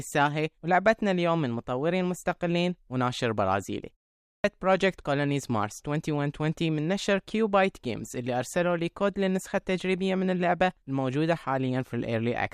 الساهي ولعبتنا اليوم من مطورين مستقلين وناشر برازيلي بروجكت كولونيز مارس 2120 من نشر كيوبايت جيمز اللي أرسلوا لي كود للنسخة التجريبية من اللعبة الموجودة حاليا في الإيرلي